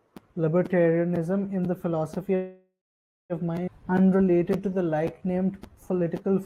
Libertarianism in the philosophy of mind unrelated to the like-named political